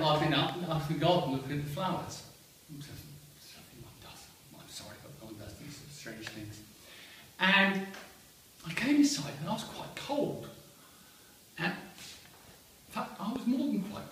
I've been out in the garden looking at the flowers. Something one does. I'm sorry, but one does these strange things. And came inside and I was quite cold. And in fact, I was more than quite